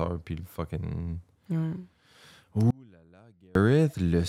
puis le fucking. Ouh Gareth, le